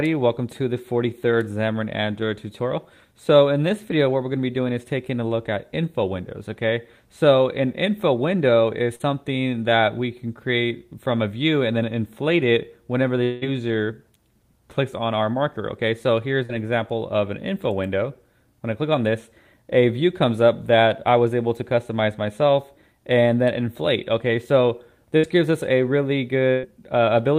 Welcome to the 43rd Xamarin Android tutorial. So in this video, what we're gonna be doing is taking a look at info windows, okay? So an info window is something that we can create from a view and then inflate it whenever the user clicks on our marker, okay? So here's an example of an info window. When I click on this, a view comes up that I was able to customize myself and then inflate, okay? So this gives us a really good uh, ability